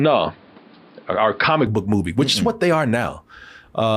No, our, our comic book movie, which Mm-mm. is what they are now.